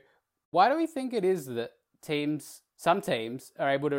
why do we think it is that teams, some teams, are able to